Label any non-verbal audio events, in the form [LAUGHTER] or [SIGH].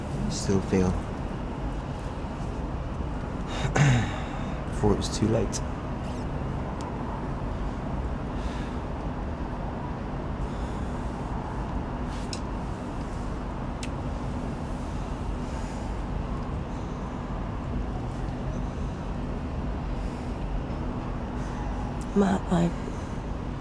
I still feel. [CLEARS THROAT] Before it was too late.